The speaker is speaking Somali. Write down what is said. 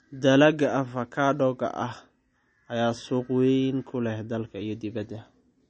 Dalagga avocado-ka ayaa suuq weyn ku leh dalka iyo dibadda.